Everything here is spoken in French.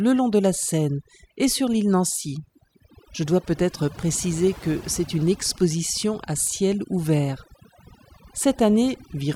le long de la Seine et sur l'île Nancy. Je dois peut-être préciser que c'est une exposition à ciel ouvert. Cette année, virus